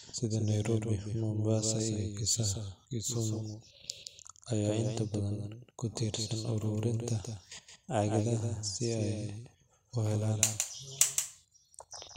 sida Nairobi, Mombasa iyo Kisumu ayaa intooda badan ku tiirsan ururinta caagadaha si ay u helaan